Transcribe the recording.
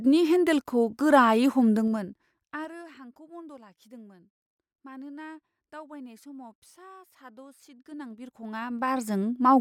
सिटनि हेन्डेलखौ गोरायै हमदोंमोन आरो हांखौ बन्द लाखिदोंमोन, मानोना दावबायनाय समाव फिसा साद' सिट गोनां बिरखंआ बारजों